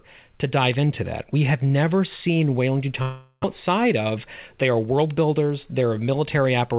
to dive into that. We have never seen Weyland Yutani outside of they are world builders, they're a military